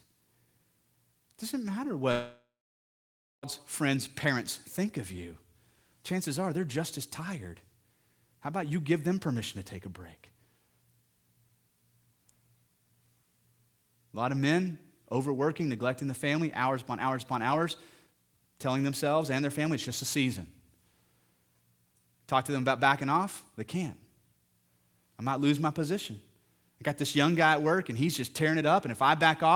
It doesn't matter what friends' parents think of you chances are they're just as tired. How about you give them permission to take a break? A lot of men overworking, neglecting the family, hours upon hours upon hours, telling themselves and their family it's just a season. Talk to them about backing off, they can't. I might lose my position. I got this young guy at work and he's just tearing it up, and if I back